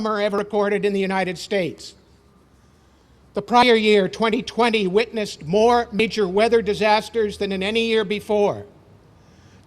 summer ever recorded in the United States. The prior year, 2020, witnessed more major weather disasters than in any year before,